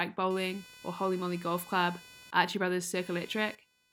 Bowling or Holey Moley Golf Club, Archie Brothers Cirque Electriq,